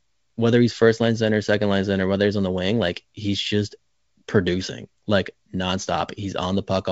whether he's first line center, second line center, whether he's on the wing, like he's just producing like nonstop. He's on the puck